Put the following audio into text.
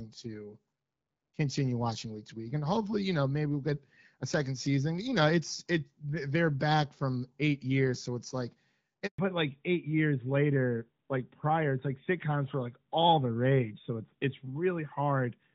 to continue watching week to week. And hopefully, you know, maybe we'll get a second season. You know, it's it they're back from eight years, so it's like it, but like eight years later, like prior, it's like sitcoms were like all the rage. So it's it's really hard